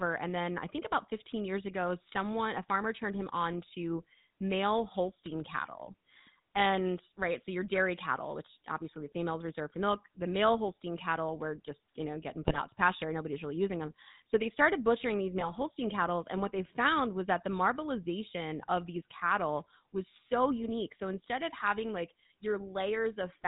and then I think about 15 years ago, someone a farmer turned him on to male Holstein cattle. And right, so your dairy cattle, which obviously the females reserved for milk, the male Holstein cattle were just, you know, getting put out to pasture. Nobody's really using them. So they started butchering these male Holstein cattle. And what they found was that the marbleization of these cattle was so unique. So instead of having like your layers of